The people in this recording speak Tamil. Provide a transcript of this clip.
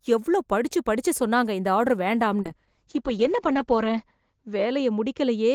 எவ்வளோ படுச்சு படுச்சு சொன்னாங்க இந்த ஆர்டர் வேண்டாம்னு. இப்போ என்ன பண்ண போறேன். வேலைய முடிக்கலையே